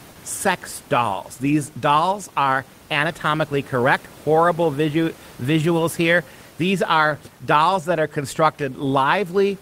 sex dolls. These dolls are anatomically correct, horrible visu- visuals here. These are dolls that are constructed lively,